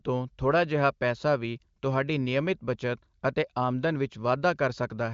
ਤੋਂ ਥੋੜ੍ਹਾ ਜਿਹਾ ਪੈਸਾ ਵੀ ਤੁਹਾਡੀ ਨਿਯਮਿਤ ਬੱਚਤ ਅਤੇ ਆਮਦਨ ਵਿੱਚ ਵਾਧਾ ਕਰ ਸਕਦਾ